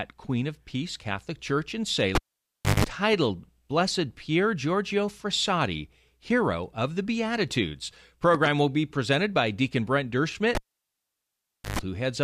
at Queen of Peace Catholic Church in Salem. titled Blessed Pier Giorgio Frassati, Hero of the Beatitudes. Program will be presented by Deacon Brent Durschmidt who heads